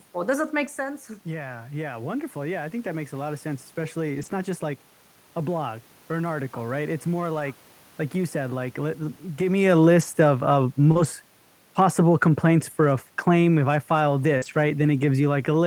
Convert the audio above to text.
for does it make sense yeah yeah wonderful yeah i think that makes a lot of sense especially it's not just like a blog or an article right it's more like like you said like give me a list of of most possible complaints for a claim if i file this right then it gives you like a